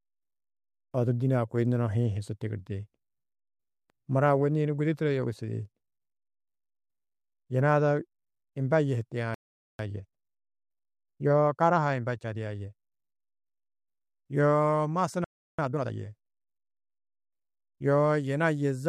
to odu dîne-ã kôi nunohĩ hi su tigirdi. Mura ôwonni yunu gudi turo yogusidi, yina ada imba yihitiã yê yoo karahaa imba čadiã yê yoo masnaa dunoda yê yoo yina yiza